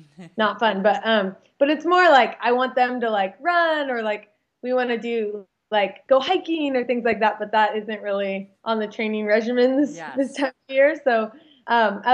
not fun but um but it's more like i want them to like run or like we want to do like go hiking or things like that but that isn't really on the training regimen this, yes. this time of year so um, i